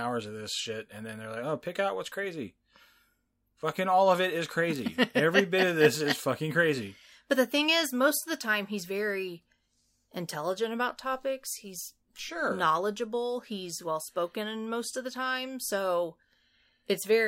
hours of this shit and then they're like oh pick out what's crazy fucking all of it is crazy every bit of this is fucking crazy but the thing is most of the time he's very intelligent about topics he's sure knowledgeable he's well spoken most of the time so it's